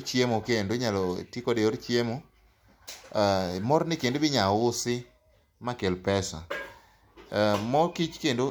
chiemo kendo, inya tii kode e yor chiemo. Morni kendo inya usi makel pesa, mor kich kendo